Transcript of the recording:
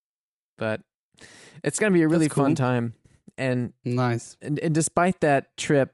But it's going to be a really cool. fun time. And nice. And, and despite that trip,